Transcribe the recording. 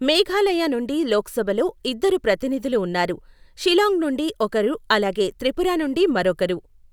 మేఘాలయ నుండి లోక్సభలో ఇద్దరు ప్రతినిధులు ఉన్నారు, షిలాంగ్ నుండి ఒకరు అలాగే త్రిపురా నుండి మరొకరు.